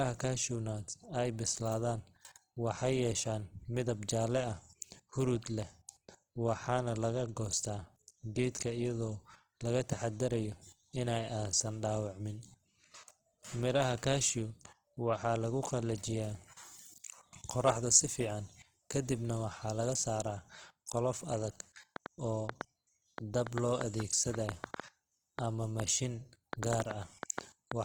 cashew nuts aay bisladaan waxeey yeshan midab jaala ah hurud leh waxaana laga goosta geedka ayado laga taxadaayo in aay san dawacmin, miraha gashu waxaa lagu qalajiya qoraxda sifican kadibna waxaa laga saara qolof adag oo dab loo adeegsanaayo ama mashin gaar ah